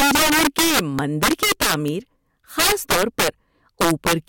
تنجاور کے مندر کی تعمیر، خاص طور پر اوپر